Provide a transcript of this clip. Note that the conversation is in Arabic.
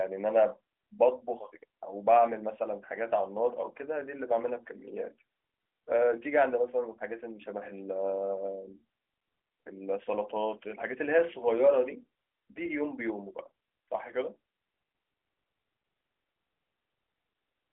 يعني ان انا بطبخ او بعمل مثلا حاجات على النار او كده دي اللي بعملها بكميات أه تيجي عند مثلا الحاجات اللي شبه ال- السلطات الحاجات اللي هي الصغيرة دي دي يوم بيومه بقى صح كده؟